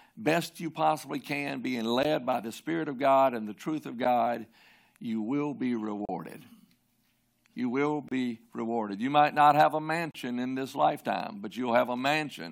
best you possibly can, being led by the Spirit of God and the truth of God, you will be rewarded. You will be rewarded. You might not have a mansion in this lifetime, but you'll have a mansion